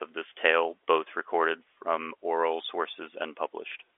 of this tale, both recorded from oral sources and published.